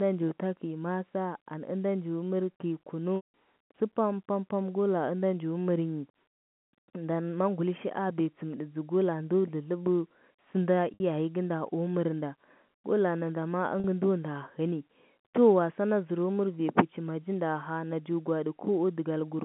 ɚnda njo ta kɚi masa, anɚ ɚnda njo mɚr. kɚi kunu sɚ pam pam pam go laa ɚnda njo mɚrngi ndo ma ngulishaa busa tsɚmtɚdza go laa ndo dlɚdlɚbɚ sɚnda go laa waye gɚnda o mɚrnda- go laa nanda ma ɚngɚ ndo ndo hɚ ni to wasa nda zɚro mɚr vanya pɚchi maji nda ha najo gwaɗi go o dɚgalgur